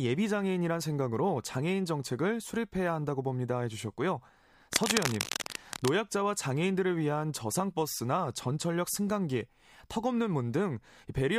예비 장애인이란 생각으로 장애인 정책을 수립해야 한다고 봅니다 해주셨고요. 서주연님. 노약자와 장애인들을 위한 저상버스나 전철역 승강기, 턱없는 문 등